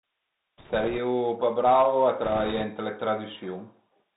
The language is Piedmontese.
Sarìu pa brau a travaié ënt le tradüsiun